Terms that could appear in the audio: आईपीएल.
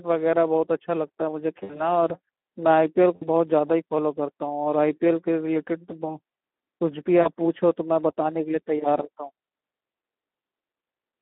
वगैरह बहुत अच्छा लगता है मुझे खेलना और मैं आईपीएल को बहुत ज़्यादा ही फॉलो करता हूँ और आईपीएल के रिलेटेड तो बहु- कुछ भी आप पूछो तो मैं बताने के लिए तैयार रहता हूँ